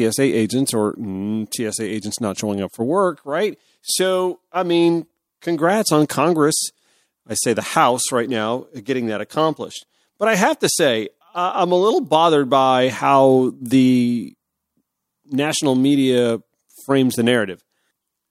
TSA agents or mm, TSA agents not showing up for work, right? So, I mean, congrats on Congress. I say the House right now getting that accomplished. But I have to say, I'm a little bothered by how the national media frames the narrative.